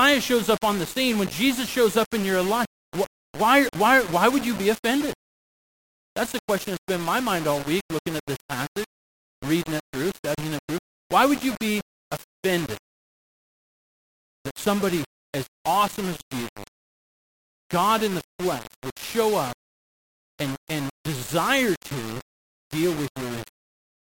shows up on the scene, when Jesus shows up in your life, why, why, why would you be offended? That's the question that's been in my mind all week looking at this passage, reading it through, studying it through. Why would you be offended that somebody as awesome as Jesus, God in the flesh, would show up and, and desire to deal with your issues?